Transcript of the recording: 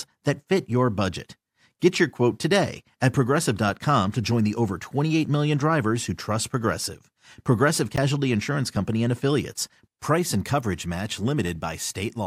that fit your budget. Get your quote today at progressive.com to join the over 28 million drivers who trust Progressive. Progressive Casualty Insurance Company and Affiliates. Price and coverage match limited by state